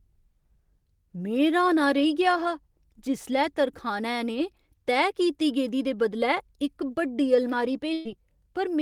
में र्हाना रेही गेआ हा जिसलै तरखानै ने तैऽ कीती गेदी दे बदलै इक बड्डी अलमारी भेजी, पर